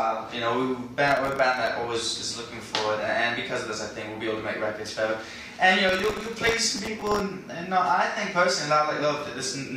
style. You know, we, are band, we're a band that always is looking forward, and because of this, I think we'll be able to make records better. And you know, you you play some people, and, and I think personally, I like loved this